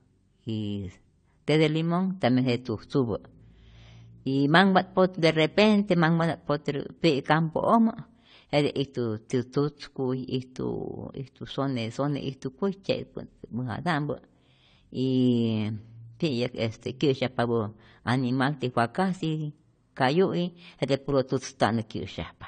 y te de limón tambien jete tzujtzupä y mas y manhpat pot derrepente manhpana't potreru' tiyäk campo'ojmä jete ijtu tzu tzutzkuy, ijtu sone ijtu kuy tzye'pä, mäjata'mpä y ti'yä este kyä'syajpapä animalti wakasti, kayu'i jete puro tzutz ta'nä kyä'syajpa.